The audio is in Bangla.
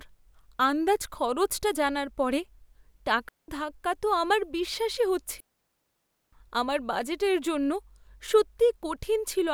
আন্দাজ খরচটা জানার পরে টাকার ধাক্কা তো আমার বিশ্বাসই হচ্ছিল আমার বাজেটের জন্য সত্যিই কঠিন ছিল